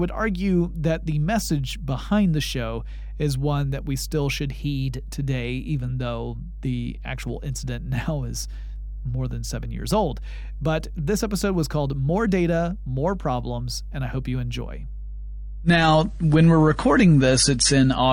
would argue that the message behind the show is one that we still should heed today, even though the actual incident now is more than seven years old. But this episode was called More Data, More Problems, and I hope you enjoy. Now, when we're recording this, it's in